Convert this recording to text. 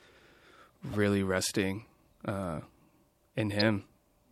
really resting uh, in Him,